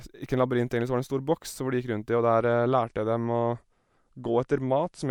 s ikke en labyrint, egentlig så var det en stor boks som de gikk rundt i, og der lærte dem å gå etter mat som